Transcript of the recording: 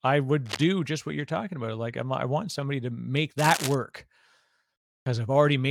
I would do just what you're talking about. Like I'm, i want somebody to make that work because I've already made